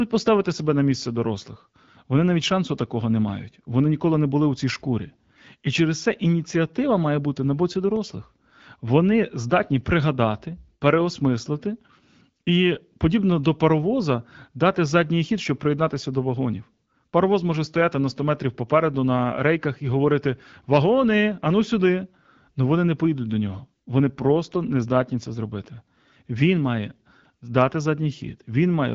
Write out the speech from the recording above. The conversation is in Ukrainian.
поставити себе на місце дорослих. Вони навіть шансу такого не мають. Вони ніколи не були у цій шкурі. І через це ініціатива має бути на боці дорослих. Вони здатні пригадати, переосмислити і, подібно до паровоза, дати задній хід, щоб приєднатися до вагонів. Паровоз може стояти на 100 метрів попереду на рейках і говорити Вагони, ану сюди. Ну вони не поїдуть до нього. Вони просто не здатні це зробити. Він має дати задній хід. Він має